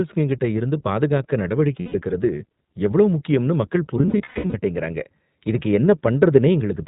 கிரிமினல்ங்ககிட்ட இருந்து பாதுகாத்துக்க நடவடிக்கை எடுக்கிறது எவ்ளோ முக்கியம்னு மக்கள் புரிஞ்சுக்கவே மாட்டேங்கிறாங்க, இதுக்கு என்ன பண்றதுனே எங்களுக்கு